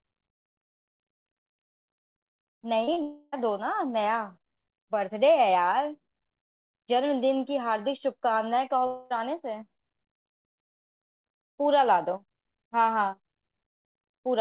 नहीं दो ना नया बर्थडे है यार जन्मदिन की हार्दिक शुभकामनाएं कहोगी पुराने से पूरा ला दो हाँ हाँ पूरा